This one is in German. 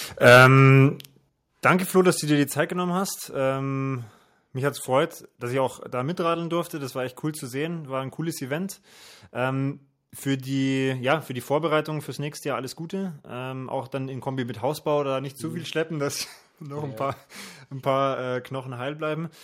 Ähm, danke, Flo, dass du dir die Zeit genommen hast. Ähm, mich hat es gefreut, dass ich auch da mitradeln durfte. Das war echt cool zu sehen. War ein cooles Event. Ähm, für die, ja, für die Vorbereitung fürs nächste Jahr alles Gute. Ähm, auch dann in Kombi mit Hausbau oder nicht zu viel mhm. schleppen, dass noch ein paar, ein paar äh, Knochen heil bleiben.